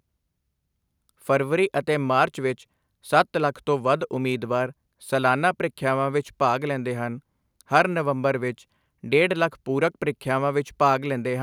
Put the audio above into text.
ਫਰਵਰੀ ਅਤੇ ਮਾਰਚ ਵਿੱਚ ਸੱਤ ਲੱਖ ਤੋਂ ਵੱਧ ਉਮੀਦਵਾਰ ਸਲਾਨਾ ਪ੍ਰੀਖਿਆਵਾਂ ਵਿੱਚ ਭਾਗ ਲੈਂਦੇ ਹਨ ਹਰ ਨਵੰਬਰ ਵਿੱਚ ਡੇਢ ਲੱਖ ਪੂਰਕ ਪ੍ਰੀਖਿਆਵਾਂ ਵਿੱਚ ਭਾਗ ਲੈਂਦੇ